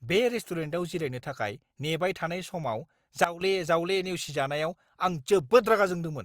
बे रेस्टुरेन्टआव जिरायनो थाखाय नेबाय थानाय समाव जावले-जावले नेवसिजानायाव आं जोबोद रागा जोंदोंमोन!